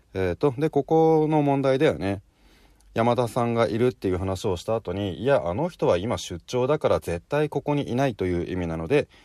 えーと、とでここの問題ではね山田さんがいるっていう話をした後にいやあの人は今出張だから絶対ここにいないという意味なので